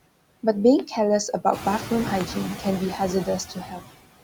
but being careless about bathroom hygiene can be hazardous to health